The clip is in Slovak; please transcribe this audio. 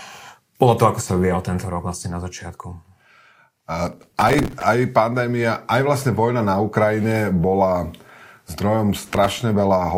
podľa toho, ako sa vyvíjal tento rok vlastne na začiatku. Aj, aj pandémia, aj vlastne vojna na Ukrajine bola zdrojom strašne veľa